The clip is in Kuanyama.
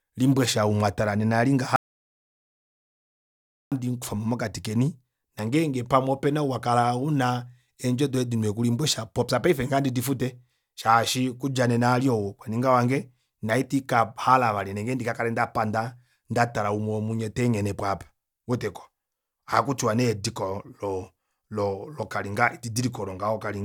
limbwesha ou mwatala nena apa ngaha ohandii mukufamo mokati keni nongeenge pamwe opena ouwakala una eedjo doye dikwetiwe kulimbwesha popya paife ngaha ndidifute shaashi okudja nena eli ou okwaninga wange noita ikahala vali nenge ndikakale ndapanda ndatala umwe womunye teenghenepo aapa ouweteko ohakutiwa nee ediko lokalinga edidiliko olo ngaho lokalinga